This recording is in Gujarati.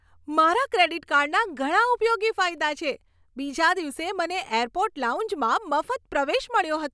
મારા ક્રેડિટ કાર્ડના ઘણા ઉપયોગી ફાયદા છે. બીજા દિવસે મને એરપોર્ટ લાઉન્જમાં મફત પ્રવેશ મળ્યો